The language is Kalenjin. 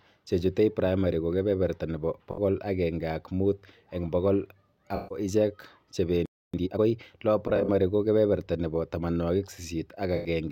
che chutei primary ko kebeberta nebo bokol agenge ak muut eng bokol ichek che bendi agoi lower primary ko kebeberta nebo tamanwokik sisit ak agenge